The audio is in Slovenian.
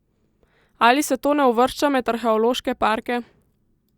Ali se to ne uvršča med arheološke parke?